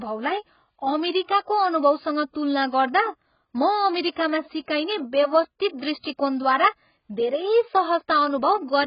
अनुभवलाई अमेरिकाको अनुभवसँग तुलना गर्दा, म अमेरिकामा सिकाइने व्यवस्थित दृष्टिकोणद्वारा धेरै सहजता अनुभव